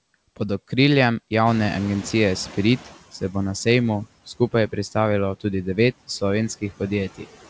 Pod okriljem javne agencije Spirit se bo na sejmu skupaj predstavilo tudi devet slovenskih podjetij.